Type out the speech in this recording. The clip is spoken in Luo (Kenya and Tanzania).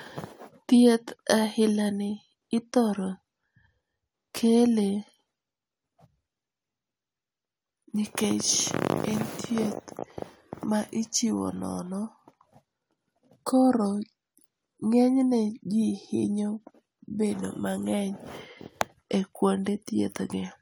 Thieth ailani ithoro kele nikech en thieth ma ichiwo nono, koro ng'enyne ji hinyo bedo mang'eny e kuonde thiethgi,